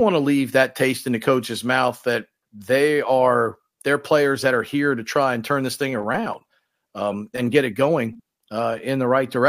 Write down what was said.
want to leave that taste in the coach's mouth that they are their players that are here to try and turn this thing around um, and get it going uh, in the right